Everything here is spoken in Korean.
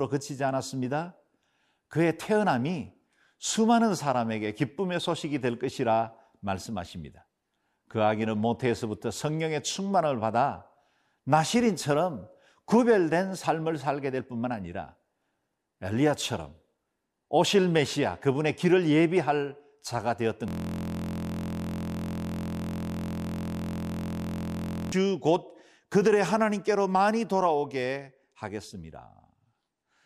그치지 않았습니다. 그의 태어남이 수많은 사람에게 기쁨의 소식이 될 것이라 말씀하십니다. 그 아기는 모태에서부터 성령의 충만을 받아 나시린처럼 구별된 삶을 살게 될 뿐만 아니라 엘리야처럼 오실 메시아 그분의 길을 예비할 자가 되었던 주 곧 그들의 하나님께로 많이 돌아오게 하겠습니다.